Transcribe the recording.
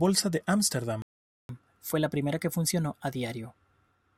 Bolsa de Ámsterdam fue la primera que funcionó a diario.